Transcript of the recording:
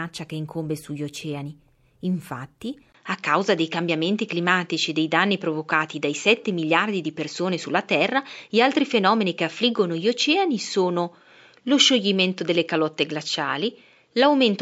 minaccia che incombe sugli oceani. Infatti, a causa dei cambiamenti climatici e dei danni provocati dai 7 miliardi di persone sulla Terra, gli altri fenomeni che affliggono gli oceani sono lo scioglimento delle calotte glaciali, l'aumento